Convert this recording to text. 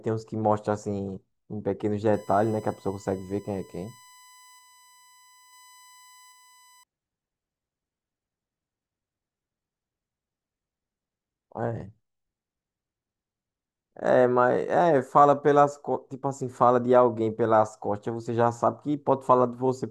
tem uns que mostram, assim, em pequenos detalhes, né? Que a pessoa consegue ver quem é quem. É. É, mas, é, fala pelas, co- tipo assim, fala de alguém pelas costas, você já sabe que pode falar de você